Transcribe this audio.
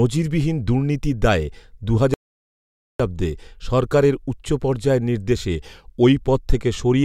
নজিরবিহীন দুর্নীতির দায়ে দুহাজার খ্রিস্টাব্দে সরকারের উচ্চ পর্যায়ের নির্দেশে ওই পদ থেকে সরিয়ে